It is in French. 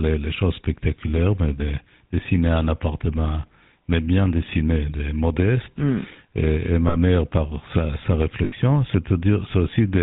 les, choses spectaculaires, mais de, dessiner un appartement, mais bien dessiné, des modeste. Mm. Et, ma mère, par sa, réflexion, c'est-à-dire, c'est aussi de